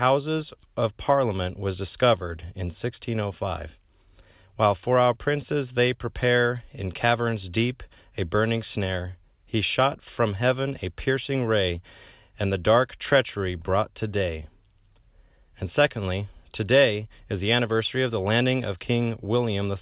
Houses of Parliament was discovered in 1605. While for our princes they prepare in caverns deep a burning snare, he shot from heaven a piercing ray, and the dark treachery brought to day. And secondly, today is the anniversary of the landing of King William